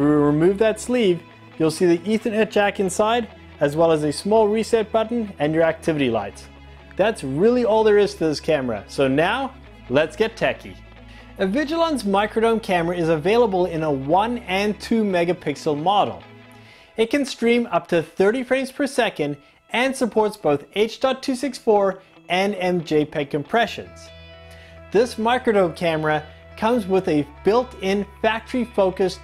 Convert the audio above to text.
we remove that sleeve, you'll see the ethernet jack inside, as well as a small reset button and your activity lights. That's really all there is to this camera. So now, let's get techie. Avigilon's microdome camera is available in a 1 and 2 megapixel model. It can stream up to 30 frames per second and supports both H.264 and MJPEG compressions. This microdome camera comes with a built-in factory focused